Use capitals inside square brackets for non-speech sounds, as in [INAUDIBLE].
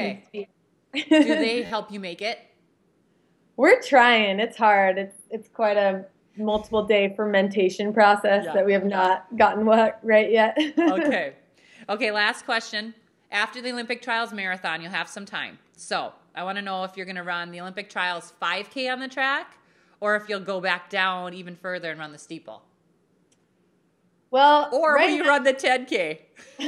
Okay. Do they help you make it? We're trying. It's hard. It's it's quite a multiple day fermentation process yeah. that we have not gotten what right yet. [LAUGHS] okay. Okay, last question. After the Olympic trials marathon, you'll have some time. So, I want to know if you're going to run the Olympic trials 5k on the track or if you'll go back down even further and run the steeple. Well, or right will you now- run the 10k?